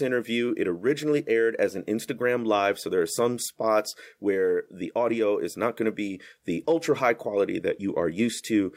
interview. It originally aired as an Instagram live. So there are some spots where the audio is not going to be the ultra high quality that you are used to,